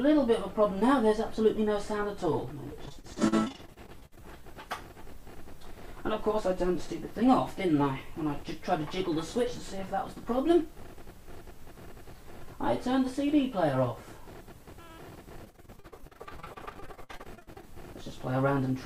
little bit of a problem now. There's absolutely no sound at all. just this switch. And of course I turned the stupid thing off, didn't I? When I tried to jiggle the switch to see if that was the problem. I turned the CD player off. play a random